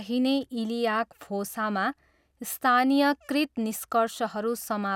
दाहिने इलियाक फोसामा स्थानीयकृत निष्कर्षहरू